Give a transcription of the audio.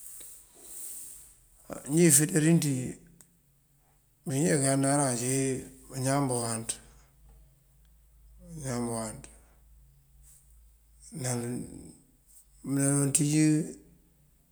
Á njí ifeţar njí banjee kayandaran ací bañaan bawáanţ, bañaan bawáanţ. nëloŋ aţíj